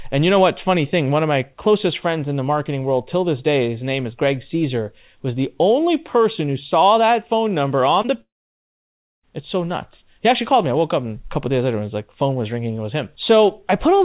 And you know what, funny thing, one of my closest friends in the marketing world till this day, his name is Greg Caesar, was the only person who saw that phone number on the It's so nuts. He actually called me. I woke up and a couple days later and was like, phone was ringing. It was him. So I put all